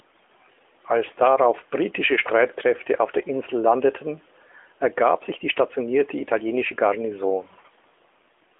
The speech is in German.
Als darauf britische Streitkräfte auf der Insel landeten, ergab sich die stationierte italienische Garnison.